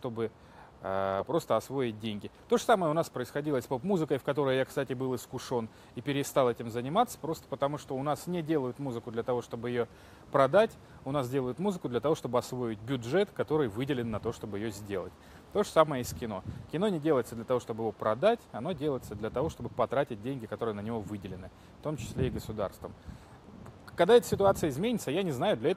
чтобы а, просто освоить деньги. То же самое у нас происходило с поп-музыкой, в которой я, кстати, был искушен и перестал этим заниматься, просто потому что у нас не делают музыку для того, чтобы ее продать, у нас делают музыку для того, чтобы освоить бюджет, который выделен на то, чтобы ее сделать. То же самое и с кино. Кино не делается для того, чтобы его продать, оно делается для того, чтобы потратить деньги, которые на него выделены, в том числе и государством. Когда эта ситуация изменится, я не знаю, для